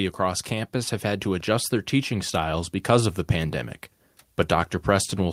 across campus have had to adjust their teaching styles because of the pandemic, but Dr. Preston will